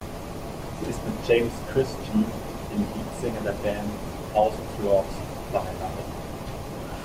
Sie ist mit James Christian, dem Leadsänger der Band House of Lords, verheiratet.